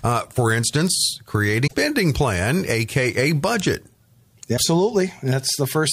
Uh, for instance, creating spending plan, AKA budget. absolutely. That's the first